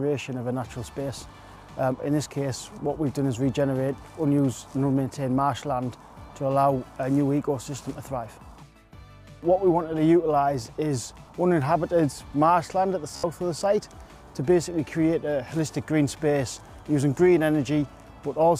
restoration of a natural space. Um, in this case, what we've done is regenerate unused and unmaintained marshland to allow a new ecosystem to thrive. What we wanted to utilise is uninhabited marshland at the south of the site to basically create a holistic green space using green energy but